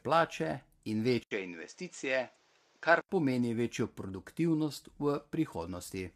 plače in večje investicije, kar pomeni večjo produktivnost v prihodnosti.